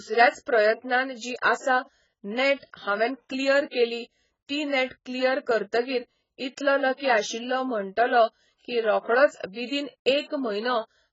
दुसऱ्याच प्रयत्नान जी आसा नेट हांवेन क्लियर केली ती नेट क्लियर करतगीर इतलो लकी आशिल्लो म्हणटलो की रोखडोच विदीन एक म्हयनो